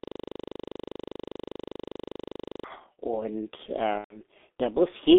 und ähm, der Bus hielt